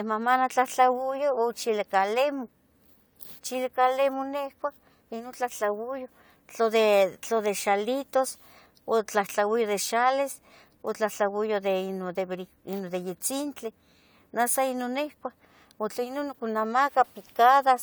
nicmahmana tlahtlaoyo o chili ica lemon, chili ica lemon nicuah Inon notlahtlaoyoh, lo de xalitos, o tlahtlaoyo de xales o tlahtlaoyoh de inon frijoles de yetzintli, neh san Inon nicuah o tla inon niconamaca picadas,